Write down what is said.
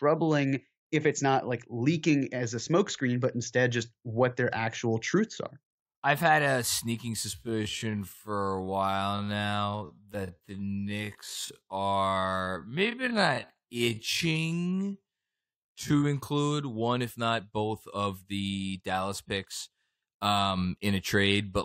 troubling if it's not like leaking as a smokescreen, but instead just what their actual truths are. I've had a sneaking suspicion for a while now that the Knicks are maybe not itching to include one, if not both, of the Dallas picks um, in a trade, but